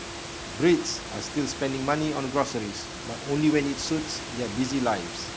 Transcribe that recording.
Brits are still spending money on groceries but only when it suits their busy lives